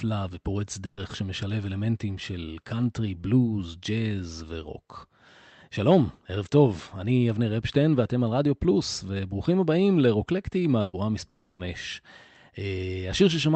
נפלא ופורץ דרך שמשלב אלמנטים של קאנטרי, בלוז, ג'אז ורוק. שלום, ערב טוב, אני אבנר אפשטיין ואתם על רדיו פלוס, וברוכים הבאים לרוקלקטי מהדורה מספר 5. אה, השיר ששמענו